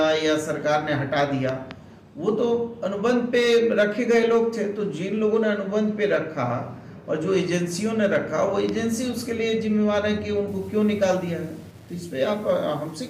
या सरकार ने हटा दिया वो तो अनुबंध पे रखे गए लोग थे तो जिन लोगों ने अनुबंध पे रखा और जो एजेंसियों ने रखा वो एजेंसी उसके लिए जिम्मेवार है कि उनको क्यों निकाल दिया है तो इस पर आप हमसे